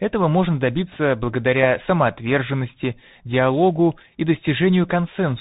Этого можно добиться благодаря самоотверженности, диалогу и достижению консенсуса